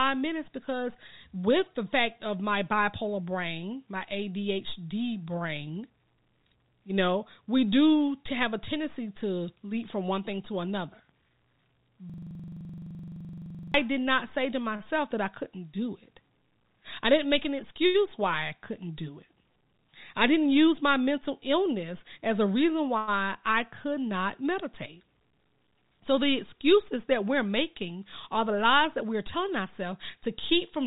minutes because with the fact of my bipolar brain, my ADHD brain, you know, we do to have a tendency to leap from one thing to another. I did not say to myself that I couldn't do it. I didn't make an excuse why I couldn't do it. I didn't use my mental illness as a reason why I could not meditate. So the excuses that we're making are the lies that we're telling ourselves to keep from